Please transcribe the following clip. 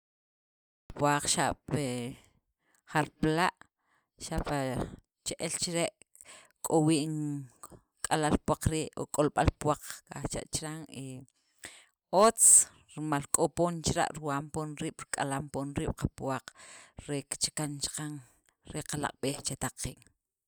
qapuwaq, xape' jarpala', xapa' che'el chere' k'o wii' jun k'alal puwaq rii' o k'olb'al puwaq qajcha chiran he otz rimal k'o poon chila', riwam poon riib', rik'alam poon riib' qapuwaq re kichakan chaqan re qalak'b'ej chetaq qeen.